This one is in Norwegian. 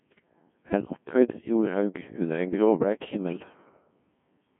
En opphøyd jordhaug under en gråblek himmel.